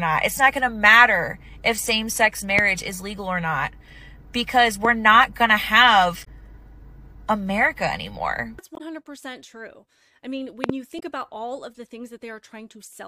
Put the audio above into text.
not. It's not going to matter if same sex marriage is legal or not because we're not going to have America anymore. That's 100% true. I mean, when you think about all of the things that they are trying to sell